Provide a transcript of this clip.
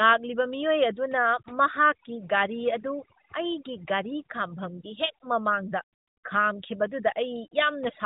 ꯂꯥꯛꯂꯤꯕ ꯃꯤꯑꯣꯏ ꯑꯗꯨꯅ ꯃꯍꯥꯛꯀꯤ ꯒꯥꯔꯤ ꯑꯗꯨ ꯑꯩꯒꯤ ꯒꯥꯔꯤ ꯈꯥꯝꯐꯝꯒꯤ ꯍꯦꯛ ꯃꯃꯥꯡꯗ ꯈꯥꯝꯈꯤꯕꯗꯨꯗ ꯑꯩ ꯌꯥꯝꯅ